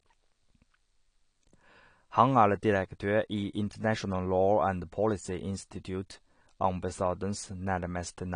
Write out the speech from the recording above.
Han er direktør i "International law and policy institute", ambassadens nærmeste